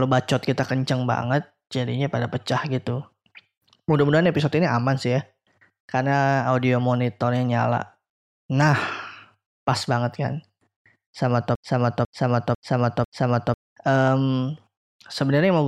bacot kita kenceng banget jadinya pada pecah gitu. Mudah-mudahan episode ini aman sih ya. Karena audio monitornya nyala. Nah, pas banget kan sama topik Um, Sebenarnya yang mau